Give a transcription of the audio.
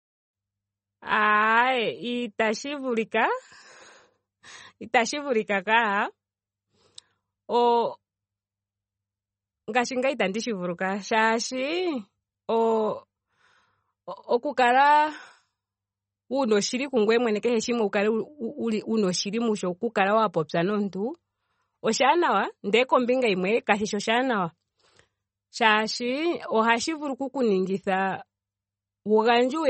Aaye itashi vulika. itashi vulika kaa. oo ngaashi ngame itandi shi vulu kaa. Shaashi oo- o- okukala wuna oshili kungweye mwene kehe shimwe wu kale wuli wuna oshili musho oku kala wa popya nomuntu. oshaanawa ndele kombinga yimwe kashishi oshaanawa. Shaashi ohashi vulu oku ku ningitha wu gandje